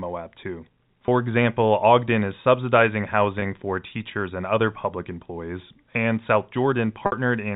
Moab, too. For example, Ogden is subsidizing housing for teachers and other public employees, and South Jordan partnered in